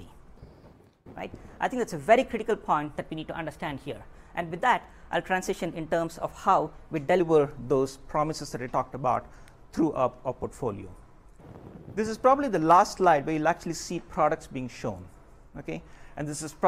Right? I think that's a very critical point that we need to understand here. And with that, I'll transition in terms of how we deliver those promises that I talked about through our, our portfolio. This is probably the last slide where you'll actually see products being shown. Okay? And this is